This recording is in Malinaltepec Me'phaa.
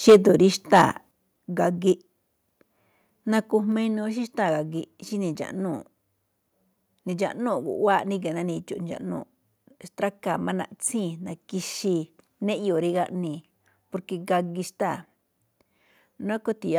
xí ído̱ rí xtáa̱, gagi nakujmaa inuu xí xtáa̱ gagi, xí ni̱dxa̱ꞌnúu̱, ni̱dxa̱ꞌúu̱ꞌ guꞌwáaꞌ ríga̱ ná nidxo̱ꞌ, nidxa̱ꞌnuu̱ꞌ, xtrakaa̱ máꞌ naꞌtsíi̱n na̱ki̱xi̱i̱, néꞌyoo̱ rí gáꞌnii̱, porke gagi xtáa̱. Núkho̱ gáthi̱ya̱á